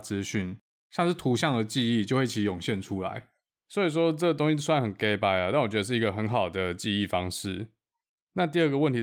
资讯，像是图像的记忆就会一起涌现出来。所以说这个东西虽然很 gay bye 啊，但我觉得是一个很好的记忆方式。那第二个问题